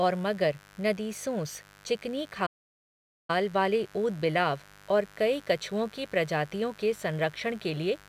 और मगर, नदी सूँस, चिकनी खाल वाले ऊदबिलाव और कई कछुओं की प्रजातियों के संरक्षण के लिए